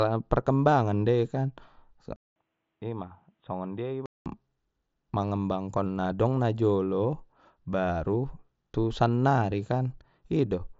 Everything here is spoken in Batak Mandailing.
alana parkembangan dei ima songon dia iba mangembangkan nadong na jolo baru tu sannari kan ido